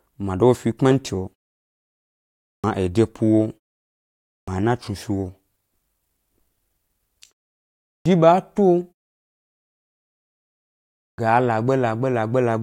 ma da wo fi é kpmanti lo ma ede pu wo ma ʻna chnu fi wo, zhi ɓa tuo, ga lagbe, lagbe, lagbe,